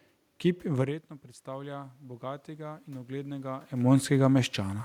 Kip verjetno predstavlja bogatega in uglednega emonskega meščana.